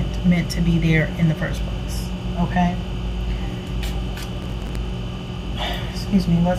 meant to be there in the first place. Okay? Excuse me, let's